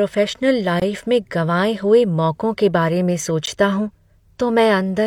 professional life में गँवाए हुए मौकों के बारे में सोचता हूं तो मैं अंदर